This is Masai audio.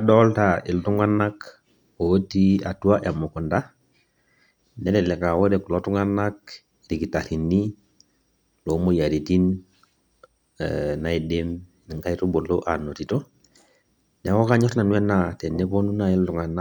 kadolta iltung'anak otii atua emukunda, nelelek ah ore kulo tung'anak irkitaarrini omoyiaritin naidim inkaitubulu anotito, neeku kanyor nanu ena teneponu nai iltung'anak